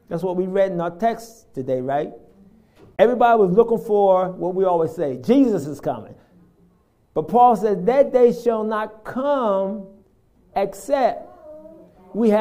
that's what we read in our text today, right? Everybody was looking for what we always say Jesus is coming. But Paul says, That day shall not come except we